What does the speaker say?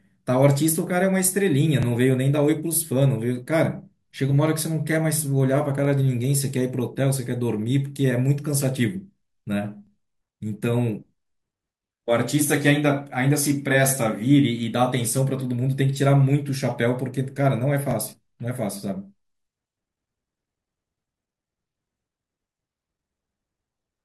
tá, o artista, o cara é uma estrelinha, não veio nem dar oi pros fãs, não veio. Cara, chega uma hora que você não quer mais olhar pra cara de ninguém, você quer ir pro hotel, você quer dormir, porque é muito cansativo, né? Então, o artista que ainda, ainda se presta a vir e, e dá atenção pra todo mundo tem que tirar muito o chapéu, porque, cara, não é fácil, não é fácil, sabe?